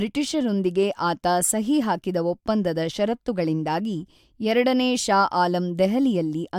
ಬ್ರಿಟಿಷರೊಂದಿಗೆ ಆತ ಸಹಿ ಹಾಕಿದ ಒಪ್ಪಂದದ ಷರತ್ತುಗಳಿಂದಾಗಿ ಎರಡನೇ ಷಾ ಆಲಂ ದೆಹಲಿಯಲ್ಲಿ